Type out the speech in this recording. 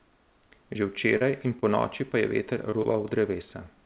Že včeraj in ponoči pa je veter ruval drevesa.